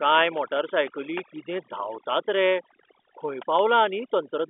कांय मोटारसायकली कितें धांवतात रे, खंय पावलां न्ही तंत्रज्ञान!